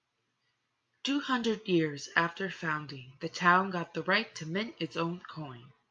Two hundred years after founding, the town got the right to mint its own coin.